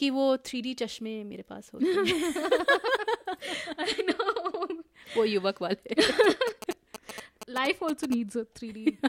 की वो three D चश्मे मेरे पास हो वो युवक वाले life also needs a 3D